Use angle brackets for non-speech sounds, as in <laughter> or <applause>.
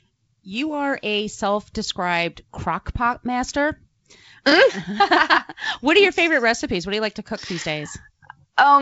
you are a self-described crockpot master. Mm. <laughs> what are your favorite recipes? What do you like to cook these days? Oh